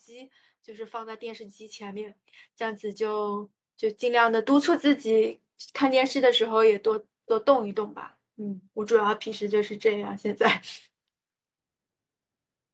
机，就是放在电视机前面，这样子就就尽量的督促自己看电视的时候也多多动一动吧。嗯，我主要平时就是这样，现在。